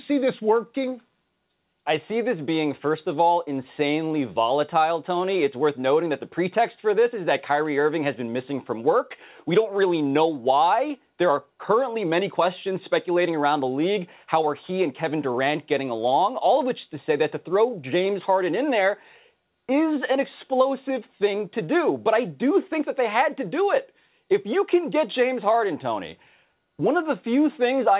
see this working? I see this being, first of all, insanely volatile, Tony. It's worth noting that the pretext for this is that Kyrie Irving has been missing from work. We don't really know why. There are currently many questions speculating around the league. How are he and Kevin Durant getting along? All of which is to say that to throw James Harden in there is an explosive thing to do. But I do think that they had to do it. If you can get James Harden, Tony, one of the few things I